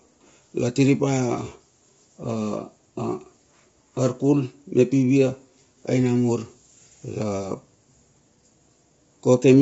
la tiri pa arkul mep ivia ai namur a koke